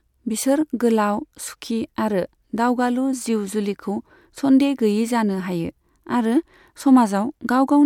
बिसोर गोलाव, सुखि आरो दावगालु जिउ जुलिखौ सन्देह गैयै जानो हायो आरो समाजाव गाव गावनि